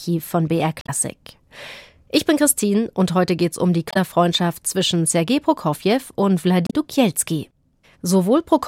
von BR Klassik. Ich bin Christine und heute geht's um die Künstlerfreundschaft zwischen Sergei Prokofjew und Wladimir Dukielski. Sowohl